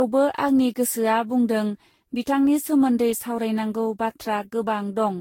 थेवबो आंनि गोसोआ बुंदों बिथांनि सोमोन्दै सावरायनांगौ बाथ्रा गोबां दं.